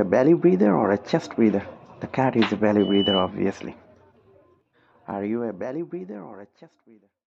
belly breather or a chest breather? The cat is a belly breather, obviously. Are you a belly breather or a chest breather?